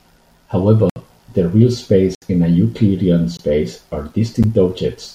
However, the real -space and a Euclidean -space are distinct objects,